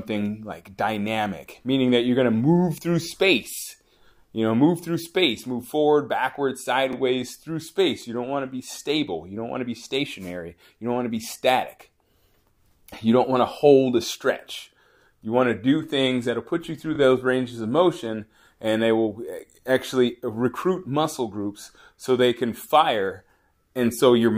something like dynamic, meaning that you're going to move through space. You know, move through space, move forward, backwards, sideways, through space. You don't want to be stable. You don't want to be stationary. You don't want to be static. You don't want to hold a stretch you want to do things that'll put you through those ranges of motion, and they will actually recruit muscle groups so they can fire. And so your